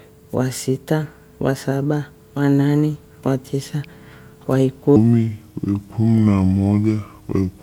wa sita, wa saba, wa nane, watisa, wa kumi, wa ikumnamoja na wa